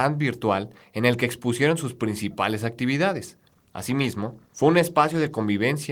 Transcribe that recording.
virtual en el que expusieron sus principales actividades. Asimismo, fue un espacio de convivencia,